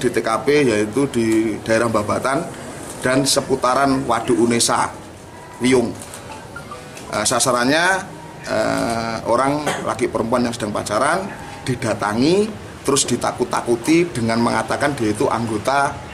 di TKP yaitu di daerah Babatan dan seputaran Waduk Unesa, Wiyung. Eh, sasarannya eh, orang laki perempuan yang sedang pacaran didatangi terus ditakut-takuti dengan mengatakan dia itu anggota